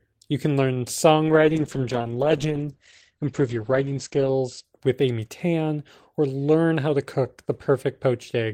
You can learn songwriting from John Legend, improve your writing skills with Amy Tan, or learn how to cook the perfect poached egg